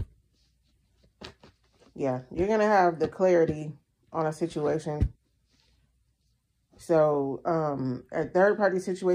Yeah, you're going to have the clarity on a situation so um, a third party situation